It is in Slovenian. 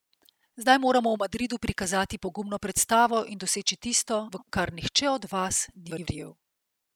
Zdaj moramo v Madridu prikazati pogumno predstavo in doseči tisto, v kar nihče od vas ni verjel.